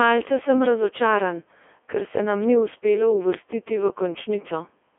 Malce sem razočaran, ker se nam ni uspelo uvrstiti v končnico.